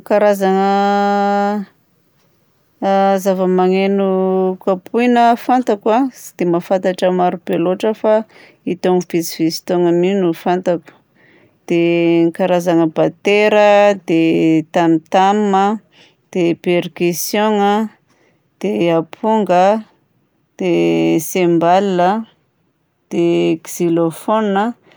karazagna zava-magneno kapohina fantako a, tsy dia mahafantatra maro be loatra aho fa itony vitsivitsy itony mi no fantako. Dia ny karazagna batera dia tamtam a, dia percussiongna, dia aponga, dia cymbal a, dia xylophone a,